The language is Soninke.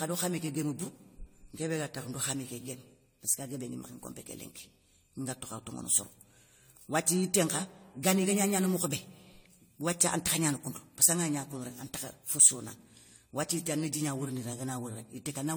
ado khamé kéy guémé brou, nké bé ga takhounou ndo khamé kéy guémé passka guébé nŋi makha nkompé ké lénki, minga tokha tonŋono soro. Wathia yité nkha gani iga gnagnana mokhobé, wathia antakha gnana koundou, passa ngana gna koundou rék antakh fossirona ŋa, wathia yité ana dji gna worindini rek angana worindi rek yité ana